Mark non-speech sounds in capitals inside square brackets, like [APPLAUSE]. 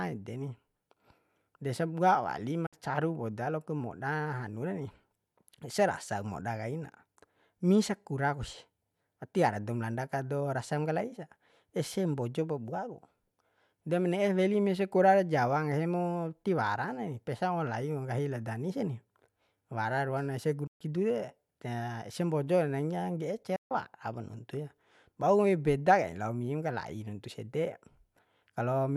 ede ni de sabua wali ma caru poda lao ku moda hanu rani [NOISE] ese rasa moda kaina mi sakura ku si tiara doum landa ka do rasam kalai sa ese mbojo pabua ku de mne'e weli mi sakura ara jawa nggahi mu tiara nae pesan onlain nggahi la dani seni wara ruan ese gunung kidu de [HESITATION] ese mbojo na [HESITATION] ngge'e ncera wara pa nuntu sa bau kombi beda kai lao mi makalai nuntus ede kalo mi